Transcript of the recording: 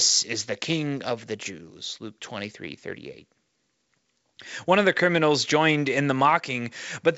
This is the King of the Jews. Luke 23 38. One of the criminals joined in the mocking, but